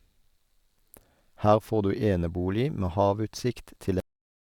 Her får du enebolig med havutsikt til